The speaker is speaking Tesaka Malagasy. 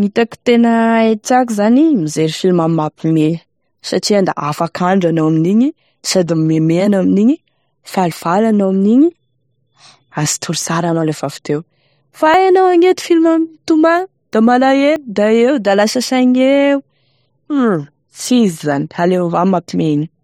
Gn'hitako tena tiako zany mijery film mampihomehy satria da afaka andro anao amin'igny sady mimeme anao amin'igny, falifaly anao amin'igny azo tory sara anao lefa avy teo, fa aia anao nagnenty film mampitomagny da malaelo da eo da lasa saigny eo, sy izy zany fa da aleo avao mampihomehy egny.